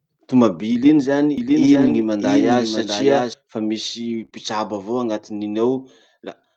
tomabily iny zany, iny gny manday azy satria fa misy mpitsabo avao anatin'iny ao la